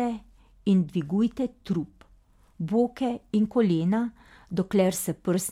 in dvigujte trup, boke in kolena, dokler se prsni